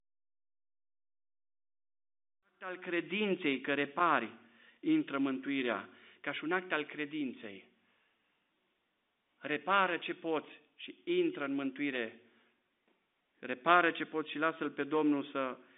mântuirea nu vine. Ca și un act al credinței că repari, intră mântuirea, ca și un act al credinței. Repară ce poți și intră în mântuire. Repară ce poți și lasă-L pe Domnul să